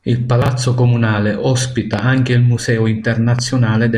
Il palazzo comunale ospita anche il museo internazionale